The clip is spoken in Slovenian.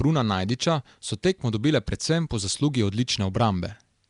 Bruna Najdiča so tekmo dobile predvsem po zaslugi odlične obrambe.